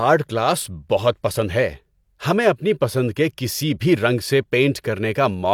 Art class بہت پسند ہے۔ ہمیں اپنی پسند کے کسی بھی رنگ سے پینٹ کرنے کا موقع